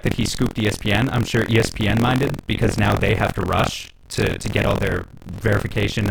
that he scooped ESPN. I'm sure ESPN minded because now they have to rush to to get all their verification